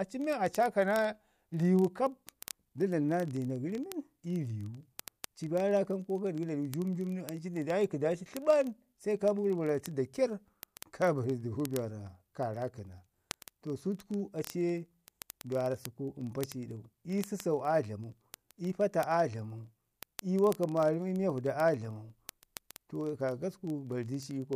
aci men aa caaka naa riwu kap da dlamui naa diina gəri men ii riwu. Ci kaa raakan ko ka ɗəgi da riwu jum jum nən ancu dayi dai ki da ci tləɓain, se ka mərrməratu dakyerr ka bi dəvu mi waarra ka raakəna. To sutku aci ye be mi waarra səku mpaci ɗau, ii səsau aa dlamau, ii pata aa dlamau ii waka maarəm ii miya vəda aa dlamau. To kaakasku bari dii ci iiko